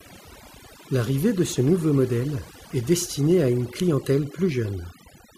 L'arrivée de ce nouveau modèle est destiné à une clientèle plus jeune.